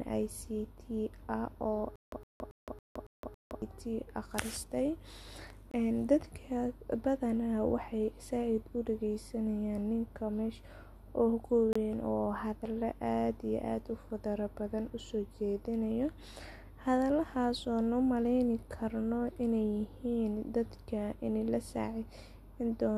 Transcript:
ictii ah ictiga aqristey ,dadkan inta badan waxey zaid u dhageysanayan ninka mesha u weyn oo zaid hadle ,aad iyo aad u fara badan uso jedinayo hadaladas oo loo maleni karo iney yihin ini dadka lasideyni